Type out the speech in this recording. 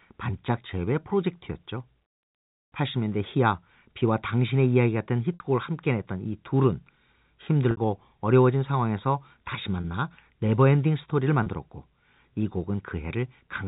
반짝 재회 프로젝트였죠. 80년대 희야, 비와 당신의 이야기 같은 히트곡을 함께 냈던 이 둘은 힘들고 어려워진 상황에서 다시 만나 네버엔딩 스토리를 만들었고 이 곡은 그 해를